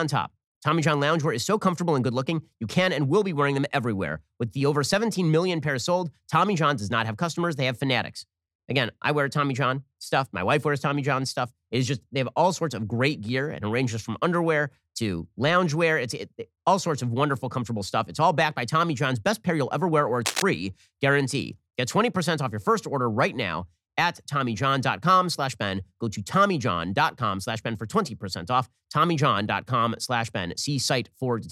on top. Tommy John loungewear is so comfortable and good looking, you can and will be wearing them everywhere. With the over 17 million pairs sold, Tommy John does not have customers, they have fanatics. Again, I wear Tommy John stuff. My wife wears Tommy John stuff. It's just they have all sorts of great gear and it ranges from underwear to loungewear. It's it, it, all sorts of wonderful, comfortable stuff. It's all backed by Tommy John's best pair you'll ever wear, or it's free guarantee. Get 20% off your first order right now at TommyJohn.com slash Ben. Go to TommyJohn.com slash Ben for 20% off. TommyJohn.com slash Ben. See site for